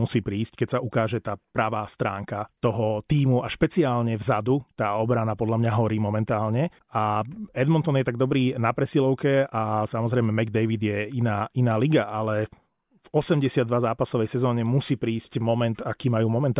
musí prísť, keď sa ukáže tá pravá stránka toho týmu a špeciálne vzadu. Tá obrana podľa mňa horí momentálne a Edmonton je tak dobrý na presilovke a samozrejme McDavid je iná, iná liga, ale v 82 zápasovej sezóne musí prísť moment, aký majú momentálne